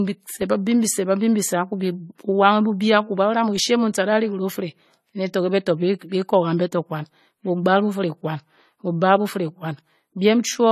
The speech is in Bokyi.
bise. ba bing bise, ba bing bise, ba bing bise akwu bu wanghe bu bii akwu, ba rang oshie mun. tcha a-da ri ki seng o-fire, ene to ke be to bi-ko gambe to kwan, bigbal. bu fire kwan, buwanghe bu fire kwan, biem chio